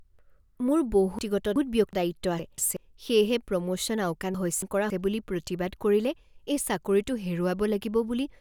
মোৰ বহুত ব্যক্তিগত দায়িত্ব আছে সেয়েহে প্ৰমোশ্যন আওকাণ কৰা হৈছে বুলি প্ৰতিবাদ কৰিলে এই চাকৰিটো হেৰুৱাব লাগিব বুলি